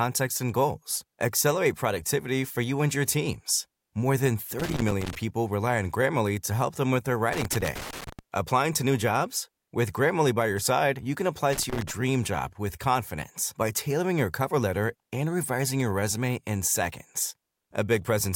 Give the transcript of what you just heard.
context and goals. Accelerate productivity for you and your teams. More than 30 million people rely on Grammarly to help them with their writing today. Applying to new jobs? With Grammarly by your side, you can apply to your dream job with confidence by tailoring your cover letter and revising your resume in seconds. A big presentation